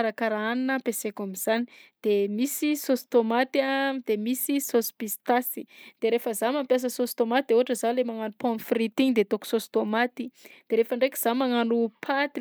mikarakara hanina ampiasaiko am'zany: de misy saosy tômaty a de misy saosy pistasy. De rehefa za mampiasa saosy tômaty de ohatra za le magnano pomme frite iny de ataoko saosy tômaty, de rehefa ndraiky zaho magnano paty